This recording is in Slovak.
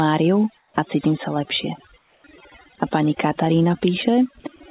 Máriu a cítim sa lepšie. A pani Katarína píše,